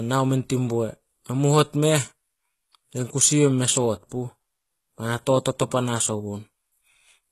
nao men tin bue. Men mu hot meh, kus i ih mei soot puh. Be na totot o panas ogun,